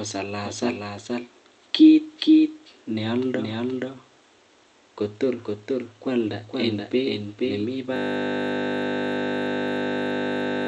kosalasal kiit neoldo kotor kwalda en beit nemii barak